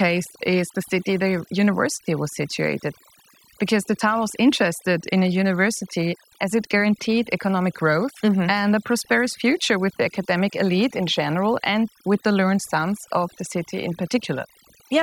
case is the city the university was situated. Because the town was interested in a university as it guaranteed economic growth mm-hmm. and a prosperous future with the academic elite in general and with the learned sons of the city in particular. Yeah,